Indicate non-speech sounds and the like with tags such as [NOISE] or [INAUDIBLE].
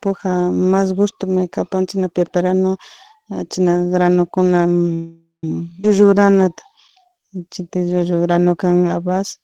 mas gustomi kapan shinal preparana achana granokuna [HESITATION] llullu granota chata llullo granota kan habas,